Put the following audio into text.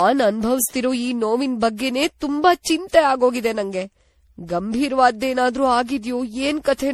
ನಾನ್ ಅನುಭವಿಸ್ತಿರೋ ಈ ನೋವಿನ್‌ ಬಗ್ಗೆನೇ ತುಂಬಾ ಚಿಂತೆ ಆಗೋಗಿದೆ ನಂಗೆ. ಗಂಭೀರ್‌ವಾದ್ದೇನಾದ್ರೂ ಆಗಿದ್ಯೋ ಏನ್ಕಥೆನೋ!